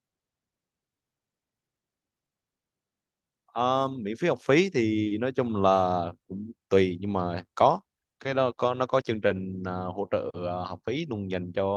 Ờ, miễn phí học phí thì nói chung là cũng tùy nhưng mà có cái đó có nó có chương trình ờ, hỗ trợ ờ, học phí luôn dành